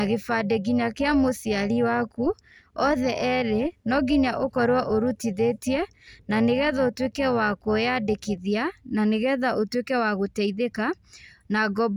gĩbandĩ ngĩnya kĩa mũcĩari wakũ othe erĩ. No ngĩnya ũkorwo ũrũtĩthethie, na nĩgetha ũtuĩke wa kwiyandĩkĩthia na nĩgetha ũtũĩke wa gũteĩthika na ngombo